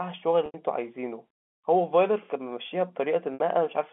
الشغل اللي أنتوا عايزينه هو فايلر كان ممشيها بطريقة ما أنا مش عارف